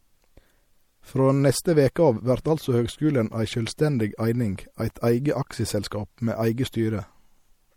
Frå neste veke av vert altså høgskulen ei sjølvstendig eining, eit eige aksjeselskap med eige styre.